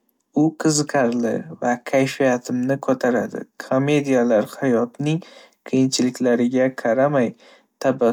u qiziqarli va kayfiyatni ko'taradi. Komediyalar hayotning qiyinchiliklariga qaramay, tabassum